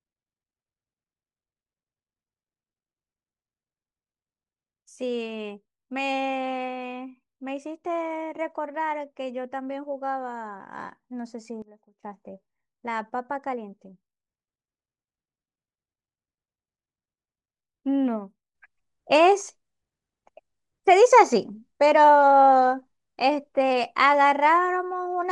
Sí, me, me hiciste recordar que yo también jugaba, a- no sé si lo escuchaste, la papa caliente. No, es Se dice así, pero este, agarráramos una